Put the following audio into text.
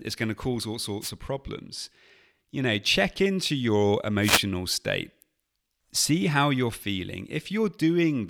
it's going to cause all sorts of problems you know, check into your emotional state, see how you're feeling. If you're doing